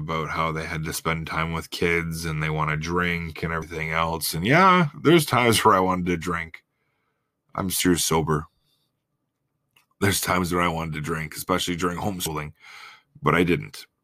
about how they had to spend time with kids and they want to drink and everything else. And yeah, there's times where I wanted to drink. I'm six years sober. There's times where I wanted to drink, especially during homeschooling, but I didn't.